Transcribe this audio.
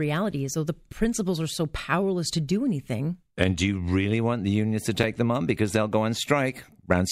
reality is, though, the principals are so powerless to do anything. And do you really want the unions to take them on because they'll go on strike around